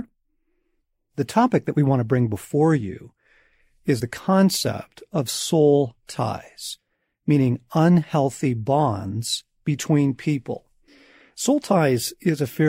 The topic that we want to bring before you is the concept of soul ties, meaning unhealthy bonds between people. Soul ties is a